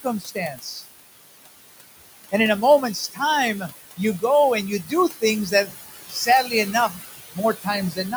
circumstance. And in a moment's time, you go and you do things that, sadly enough, more times than